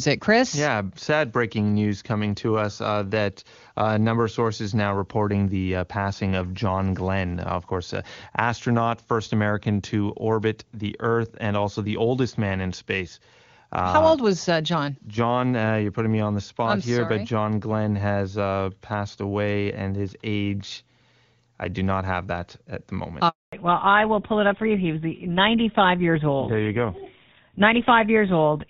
it. Chris? Yeah, sad breaking news coming to us uh, that uh, a uh, number of sources now reporting the uh, passing of John Glenn, uh, of course, uh, astronaut, first American to orbit the Earth, and also the oldest man in space. How old was John? John, you're putting me on the spot I'm here, sorry. but John Glenn has passed away, and his age. I do not have that at the moment. All right. Well, I will pull it up for you. He was the 95 years old. There you go. 95 years old.